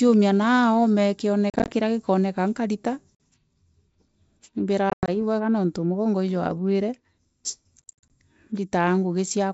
naa ome kioneka kiria gikaoneka nkaarita. Imbiraa ngai ibwega niuntu mugongo ijwaabwire inditaga ngugi ciakwa